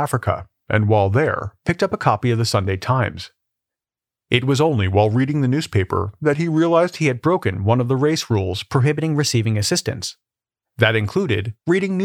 Africa, and while there, picked up a copy of the Sunday Times. It was only while reading the newspaper that he realized he had broken one of the race rules prohibiting receiving assistance. That included reading